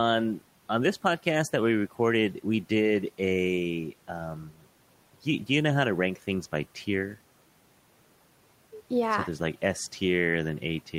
on on this podcast that we recorded, we did a. Um, do, you, do you know how to rank things by tier? Yeah. So there's like S tier, then A